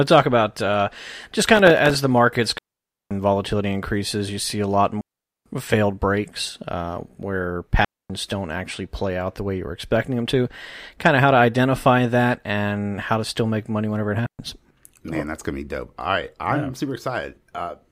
to talk about uh, just kind of as the market's and volatility increases, you see a lot failed breaks uh, where patterns don't actually play out the way you were expecting them to. Kind of how to identify that and how to still make money whenever it happens. Man, that's gonna be dope. All right, I'm yeah. super excited. Uh,